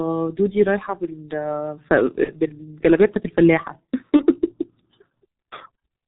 دودي رايحة بال... ف... بالجلابية بتاعت الفلاحة